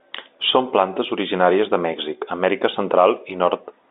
Són plantes originàries de Mèxic, Amèrica Central, i nord